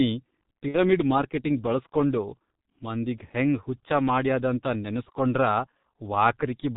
pyramid marketing ಬಳ್ಸ್ಕೊಂಡು ಮಂದಿಗ್ ಹೆಂಗ್ ಹುಚ್ಚ ಮಾಡ್ಯಾದಂತ ನೆನಸ್ಕೊಂಡ್ರ ವಾಕರಿಕಿ